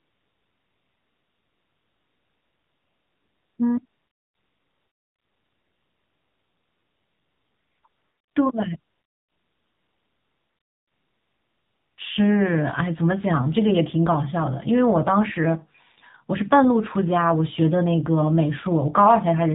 嗯，对，是，哎，怎么讲，这个也挺搞笑的，因为我当时我是半路出家，我学的那个美术，我高二才开始